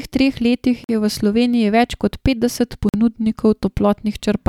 treh letih je v Sloveniji več kot petdeset ponudnikov toplotnih